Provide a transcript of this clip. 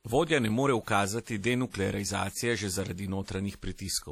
Vodja ne more ukazati denuklearizacije že zaradi notranjih pritiskov.